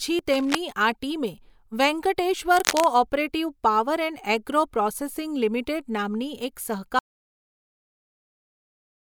પછી તેમની આ ટીમે Venkateshwar cooperative power and agro processing limited નામની એક સહકારી